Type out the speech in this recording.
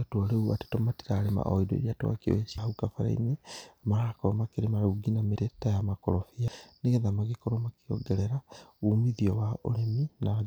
rĩu atĩ to matirarĩma o indo irĩa twakĩũĩ cia hau gabere-inĩ marakorwo makĩrĩma rĩu nginya mĩtĩ ta ya makorobia nĩgetha makorwo makĩongerera ũmithio wa ũrĩmi na